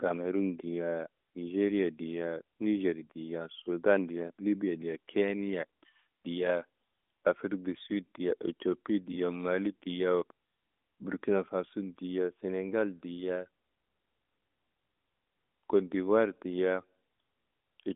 kamerun diyea, Nijeriya diyea, Nijer diyea, Sudan diyea, Libiya diyea, Keniya diyea, Afrik di Suyid diyea, Ecopi diyea, Mali diyea Burkina Faso diyea, Senengal diyea, Kod Difuwar diyea,